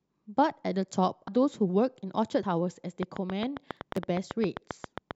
but at the top those who work in Orchard Towers as they command the best rates